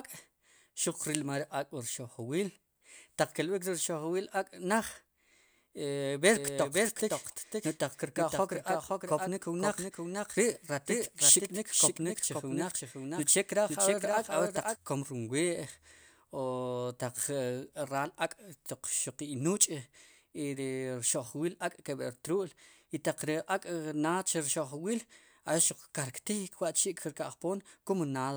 ak' xuq rilmaj ri ak' ri rxo'jwil taq keln'ik ri rxo'jwil ak' naj ver kteqttik no'j taq kirka'jok ri ak' kopnik ri wnaq ri'ratit kxi'nik kopnik chij wnaq no'j che kraaj ri ak' kkom rom wi'j o taq raal ak' toq xuq inuch' i ri rxo'jwil ak' ke b'er rtru'l taq ri ak' nach rxo'jwiil a xuq kqerqtiik wa'chi' kirka'jpoom kum nad,